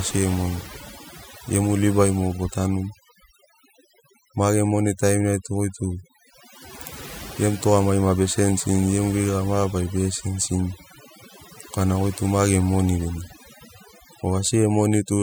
asi gemu moni gemu libai mogo bo tanuni ma gemu moni taiminai tu gemu tugamagi maki bege sensini veiga mabarari maki bege sensini korana goi tu ma gemu moni bene o asi gemu moni tu